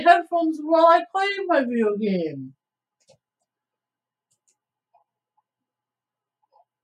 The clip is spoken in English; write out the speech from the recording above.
headphones while I play my video game.